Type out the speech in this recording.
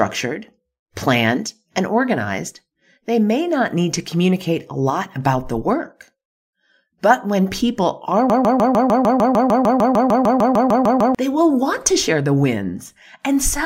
structured, planned, and organized, they may not need to communicate a lot about the work. But when people are they will want to share the wins and